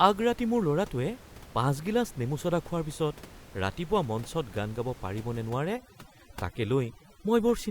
আগৰাতি মোৰ ল’ৰাটোৱে ৫ গিলাচ নেমু ছ’ডা খোৱাৰ পিছত ৰাতিপুৱা মঞ্চত গান গাব পাৰিব নে নোৱাৰে তাকে লৈ মই বৰ